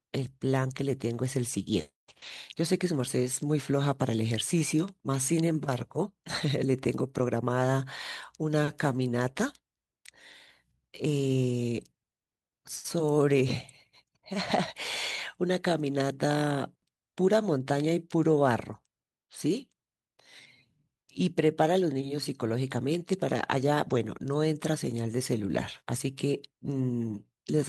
el plan que le tengo es el siguiente. Yo sé que su merced es muy floja para el ejercicio, más sin embargo, le tengo programada una caminata eh, sobre una caminata pura montaña y puro barro, ¿sí? y prepara a los niños psicológicamente para allá, bueno, no entra señal de celular, así que mm, les